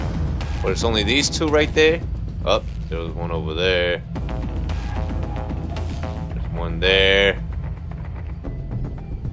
But it's only these two right there. Up, oh, there was one over there. There's one there.